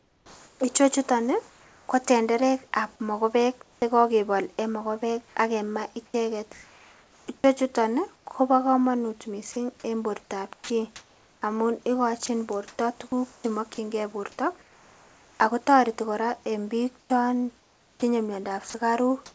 Ichechuton ko tenderekab mokobeek chekokebol en mokobeek ak kemaa icheket, ichechuton kobokomonut mising en bortab chii amun ikochin borto tukuk chemokying'ee borto akoo toretii kora en biik chon tinyee miondab sikaruk,